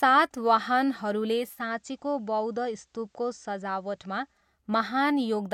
सातवाहनहरूले साँचीको बौद्ध स्तूपको सजावटमा महान